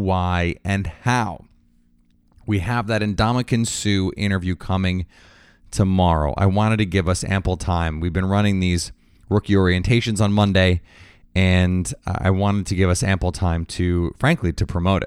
why and how. We have that Ndamukong Suh interview coming tomorrow. I wanted to give us ample time. We've been running these rookie orientations on Monday, and I wanted to give us ample time to, frankly, to promote